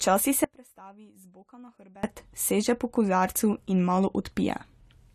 Počasi se hrbet, seže po kozarcu in malo odpije.